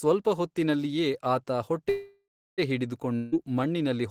ಸ್ವಲ್ಪ ಹೊತ್ತಿನಲ್ಲಿಯೇ ಆತ ಹೊಟ್ಟೆ ಹಿಡಿದುಕೊಂಡು, ಮಣ್ಣಿನಲ್ಲಿ